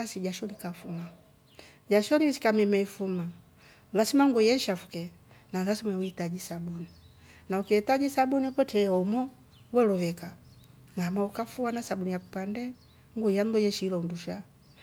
kasi jasho likafuma jasho lishikammeme fuma lasima mguo ilya ishafuke na lasma huitaji sabuni na ukiitaji sabuni kwetre oomo, we roveka ng'ama ukafua na sabuni ya kipande nguo ilya yesheela undusha